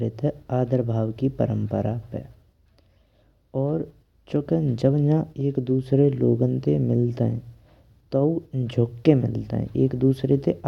है आधार भाव की परंपरा पे और चुकेन जब एंजा एक दूसरे लोगन ते मिलतानये। तो झुंके मिलताएयन एक दूसरे ते